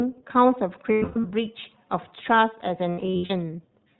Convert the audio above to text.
counts of criminal breach of trust as an agent